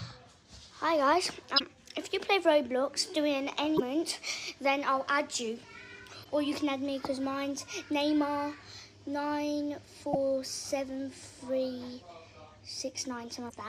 Hi guys, um, if you play Roblox doing any comment, then I'll add you. Or you can add me because mine's Neymar947369, something that.